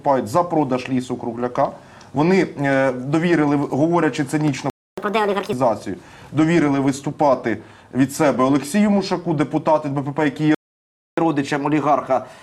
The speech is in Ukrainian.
за продаж лісу кругляка. Вони е, довірили, говорячи цинічно про деолігархізацію, довірили виступати від себе Олексію Мушаку, депутати БПП, який є родичем олігарха